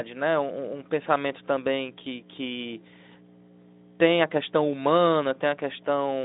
né? Um, um, pensamento também que, que tem a questão humana, tem a questão